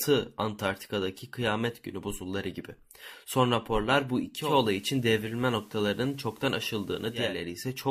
Batı Antarktika'daki kıyamet günü buzulları gibi. Son raporlar bu iki olay için devrilme noktalarının çoktan aşıldığını, diğerleri ise